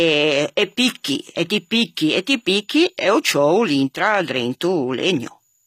e picchi, e ti picchi, e ti picchi, e o ciöo o l'intra drento o legno.